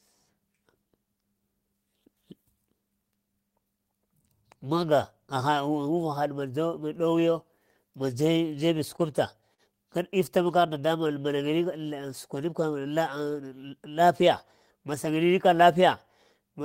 məhga uvahaɗ ɗowyo dzee-dzebi səkwpəta hiɗ iftamakəgh dadambaŋ səkwaribka lafiya ma səŋanika lafiya ma